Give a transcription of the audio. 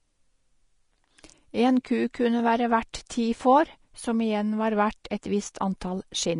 En ku kunne være verd ti får, som igjen var verdt et visst antall skinn.